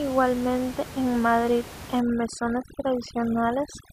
igualmente en Madrid, en mesones tradicionales